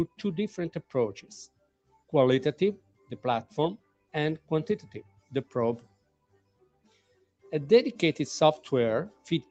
two different approaches qualitative, the platform, and quantitative, the probe. A dedicated software, FeedCode